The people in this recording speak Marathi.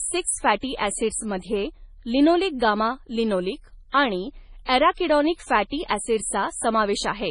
सिक्स फॅटी ॲसिड्समध्ये लिनोलिक गामा लिनोलिक आणि ॲराकिडॉनिक फॅटी ॲसिड्सचा समावेश आहे.